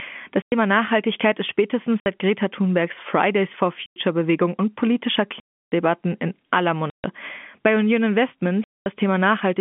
Das Thema Nachhaltigkeit ist spätestens seit Greta Thunbergs Fridays for Future Bewegung und politischer Klimadebatten in aller Munde. Bei Union Investment das Thema Nachhaltigkeit